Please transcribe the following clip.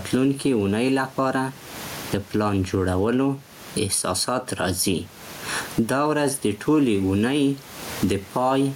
راتلونکې اونۍ لپاره د پلان جوړولو احساسات راځي. دا ورځ د ټولې اونۍ د پای